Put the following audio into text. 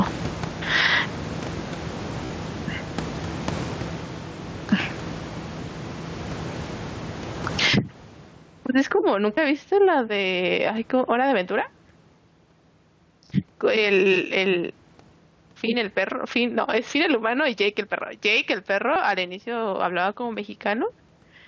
Pues es como, ¿nunca viste la de, ay, ¿cómo? Hora de Aventura? Co- El, el Finn el perro, Finn, no, es Finn el humano y Jake el perro. Jake el perro al inicio hablaba como mexicano